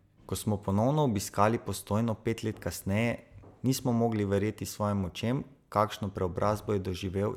Ko smo ponovno obiskali Postojno pet let kasneje, nismo mogli verjeti svojim očem, kakšno preobrazbo je doživel